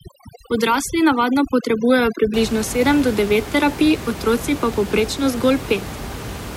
Odrasli navadno potrebujejo približno sedem do devet terapij, otroci pa povprečno zgolj pet.